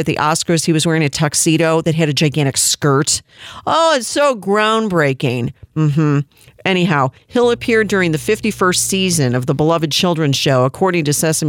at the Oscars. He was wearing a tuxedo that had a gigantic skirt. Oh, it's so groundbreaking. Mm-hmm. Anyhow, he'll appear during the 51st season of the beloved children's show, according to Sesame